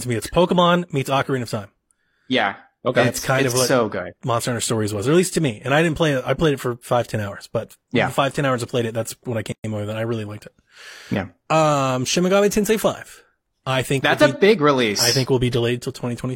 me it's Pokemon meets Ocarina of Time. Yeah. Okay. And it's, kind it's of what so good. Monster Hunter Stories was, or at least to me. And I didn't play it. I played it for five, ten hours, but yeah, five, ten hours I played it. That's when I came over. it. I really liked it. Yeah. Um, Shin Tensei Five. I think that's be, a big release. I think will be delayed till 2022.